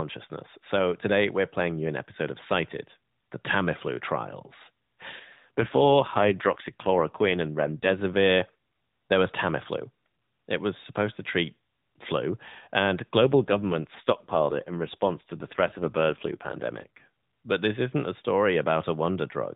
consciousness. So today we're playing you an episode of Cited, the Tamiflu trials. Before hydroxychloroquine and remdesivir, there was Tamiflu. It was supposed to treat flu, and global governments stockpiled it in response to the threat of a bird flu pandemic. But this isn't a story about a wonder drug.